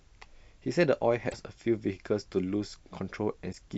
he said oil had caused A few vehicles to lose control and skid